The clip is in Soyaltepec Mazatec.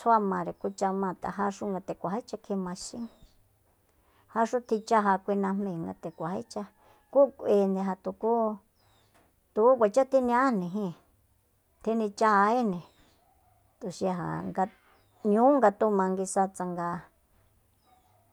tsjuamare kucha ma ngat'a ja xu nguite kuajícha kjima xín ja xu tji chaja kui najmi ngate kuajicha ku k'uinde ja tuku- tuku kuacha tjiña'ájni jin tjinichajajíjni tuxi ja nga 'ñú nga tuma nguisa tsanga-